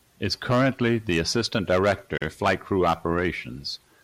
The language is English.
is currently the Assistant Director, Flight Crew Operations,